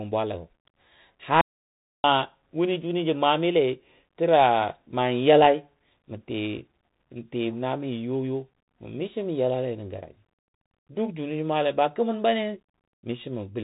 bwala har juni ja male n yalai n ti nami yoyo mishi mə yala le nən garaje mə juni ji malai ba kɛmən bane mishi mə gʊle